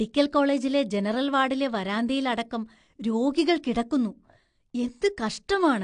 Medical‍ കോളേജിലെ general‍ വാര്‍ഡിലെ വരാന്തയില്‍ അടക്കം രോഗികള്‍ കിടക്കുന്നു, എന്ത് കഷ്ടമാണ്.